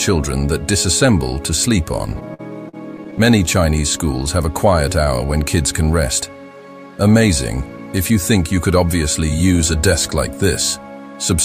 children that disassemble to sleep on. Many Chinese schools have a quiet hour when kids can rest. Amazing if you think you could obviously use a desk like this.